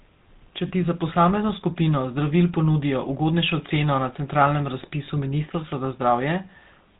Če ti za posamezno skupino zdravil ponudijo ugodnejšo ceno na centralnem razpisu ministrstva za zdravje,